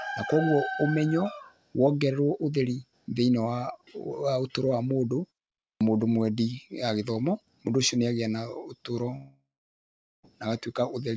na koguo ũmenyo wongererwo ũtheri thĩiniĩ wa ũtũro wa mũndũ, mũndũ mwendi gĩthomo, mũndũ ũcio nĩagĩa na ũtũro na agatuĩka ũtheri